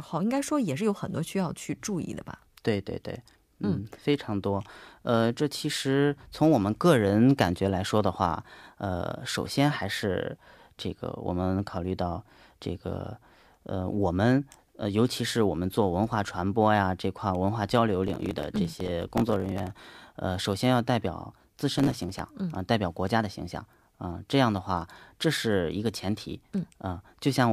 候，应该说也是有很多需要去注意的吧。对对对，嗯，非常多，呃，这其实从我们个人感觉来说的话，呃，首先还是这个我们考虑到这个呃，我们呃，尤其是我们做文化传播呀这块文化交流领域的这些工作人员，呃，首先要代表自身的形象啊，代表国家的形象啊，这样的话，这是一个前提，嗯啊，就像